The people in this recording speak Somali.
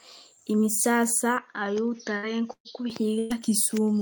Imisa saac ayuu tareenku ku xigaa Kisumu?